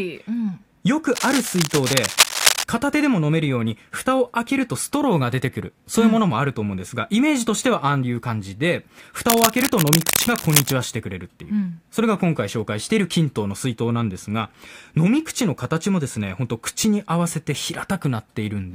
利、うん、よくある水筒で片手でも飲めるように蓋を開けるとストローが出てくるそういうものもあると思うんですが、イメージとしてはああいう感じで蓋を開けると飲み口が「こんにちは」してくれるっていう、うん、それが今回紹介している均等の水筒なんですが飲み口の形もですね本当口に合わせて平たくなっているん